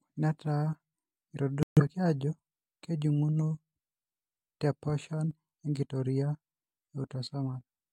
netaa eitodoluaki aajo kejung'uno tepashon enkitoria eautosomal.